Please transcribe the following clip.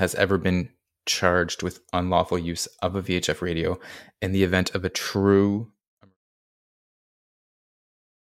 has ever been charged with unlawful use of a VHF radio in the event of a true emergency. Um, and